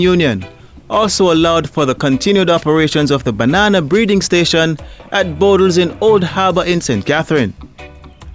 Union also allowed for the continued operations of the banana breeding station at Bodles in Old Harbour in St. Catherine.